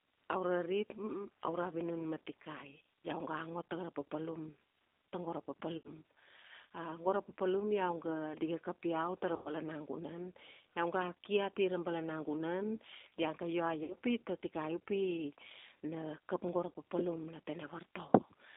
aura arip, aura vinun ma tikai. Iau ga ngo tana ra papalu, tago ra papalum. go ra papalum di ga kap iau tara balanagunan, iau ga ki ati ra balanagun, dia ga ioaio pi tatikai upi na kap go ra papalum na tena vartovo.